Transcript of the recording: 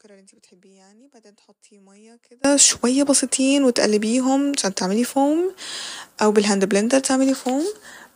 شوية بسيطين وتقلبيهم عشان تعملي فوم أو بالهاند بليندر تعملي فوم